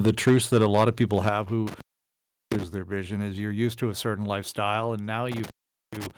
the truths that a lot of people have who their vision is you're used to a certain lifestyle, and now